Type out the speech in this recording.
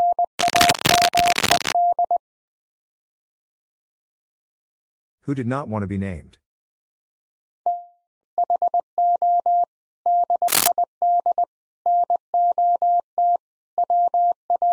who did not want to be named.